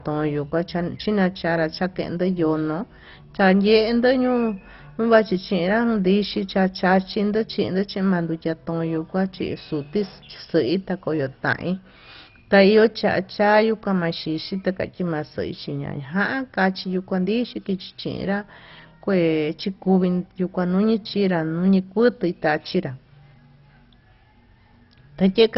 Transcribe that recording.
tón yukuacha chinachanra cha'a kenduu yuu nuu, chayenda ñuu vachindera ndichi chacha chí kundun chindo chimayuya kuá chixuti chin xakuyu xaí tayuu chachayó machichi takaxi maxaí, ixiñajan kachiyo kuan ndixhi kachinrá kue chikuvi kundan chunri chinrá nuñi kutitachinrá tayeka